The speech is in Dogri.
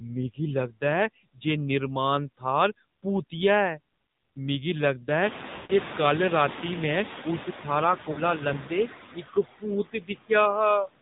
मिगी लगदा ऐ जे निर्माण थाह्‌र भूतिया ऐ। मिगी लगदा ऐ जे कल्ल राती में उस थाह्‌रा कोला लंघदे इक भूत दिक्खेआ हा।